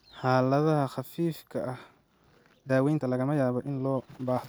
Xaaladaha khafiifka ah, daawaynta lagama yaabo in loo baahdo.